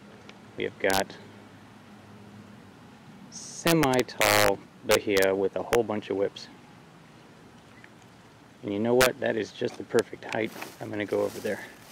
We have got semi-tall bahia with a whole bunch of whips. And you know what? That is just the perfect height. I'm going to go over there.